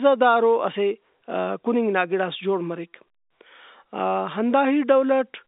مزہ دارو اسہ کُننگ نا گڑاس جوڑ مریک۔ ہنداہی ڈولٹ